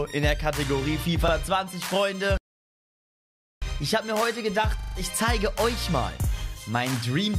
in der Kategorie FIFA 20, Freunde. Ich habe mir heute gedacht, ich zeige euch mal, mein Dream